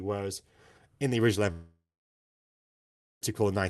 Whereas in the original stereotypical